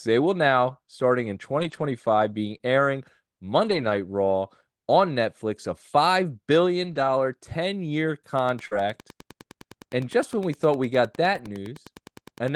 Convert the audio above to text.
They will now, starting in 2025, being airing Monday Night Raw on Netflix, a $5 billion 10 year contract and just when we thought we got that news, announced